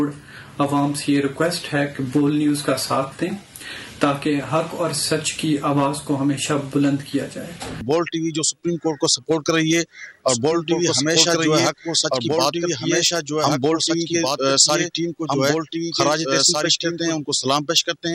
आवाम से ये रिक्वेस्ट है कि बोल न्यूज का साथ दें ताकि हक और सच की आवाज को हमेशा बुलंद किया जाए बोल टीवी जो सुप्रीम कोर्ट को सपोर्ट कर रही है और बोल टीवी हमेशा जो है हक और सच की बात करती है हम बोल टीवी के सारी टीम को जो है खराज तहसीन पेश करते हैं उनको सलाम पेश करते